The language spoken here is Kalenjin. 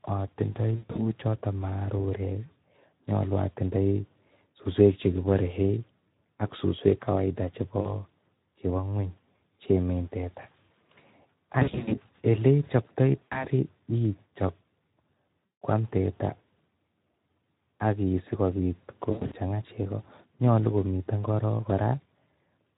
atindoi tuguk choton marurek ih nyolu atindoi susuek chekibore hay ih ak susuek kawaida chebo ngueny cheiemen teta ak ih elechobtai ih chob Kuam teta aki ih sikobit kochang'a chego ih , nyolu komiten kororon kora